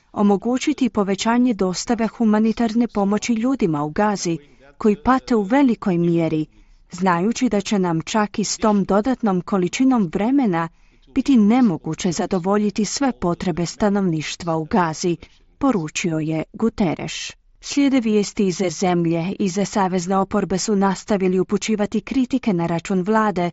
omogućiti povećanje dostave humanitarne pomoći ljudima u Gazi koji pate u velikoj mjeri, znajući da će nam čak i s tom dodatnom količinom vremena biti nemoguće zadovoljiti sve potrebe stanovništva u Gazi, poručio je Guterres. Slijede vijesti iz zemlje i za savezne oporbe su nastavili upućivati kritike na račun vlade